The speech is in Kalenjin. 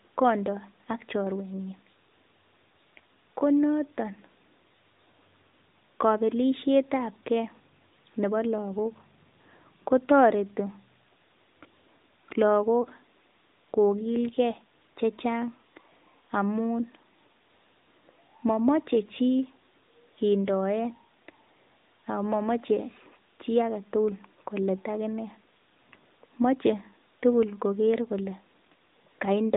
kondo ak chorwetnyin konoton kobelisiet ab gee nebo lagok kotoreti lagok kokilgee chechang amun momoche chii kindoen amomoche chii aketugul kolet akinee moche tugul koker kole kaindoo